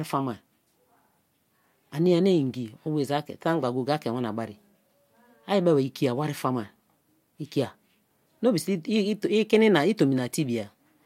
fama-i. A nie ani inyingi always saki mangba a ke wan bare ye. Ari i be ba ikia wari famari, ikia, no be say i keni, tomi na tebia,